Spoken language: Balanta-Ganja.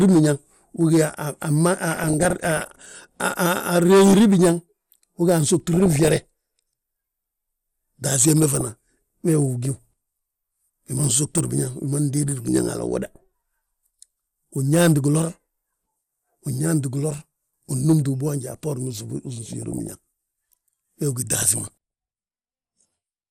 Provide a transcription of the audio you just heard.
biñaŋ, we gí ge anreeŋir biñaŋ, uga a fsugtiri fyere, taasí wembe fana wee wi ugíw, wi ma sugtur biñaŋ, wi ma dédir biñaŋ hala uwoda. Win yaanti gilor, win yaanti gilor, win númti wu boonje a bboorin ginsújirim biñaŋ wee wi gí taasí ma wala.